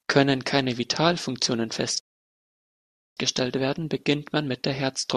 Können keine Vitalfunktionen festgestellt werden, beginnt man mit der